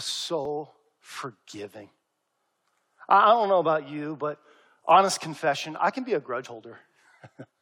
so forgiving. I don't know about you, but honest confession, I can be a grudge holder.